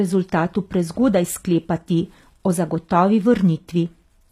rezultatu prezgodaj sklepati o zagotovi vrnitvi?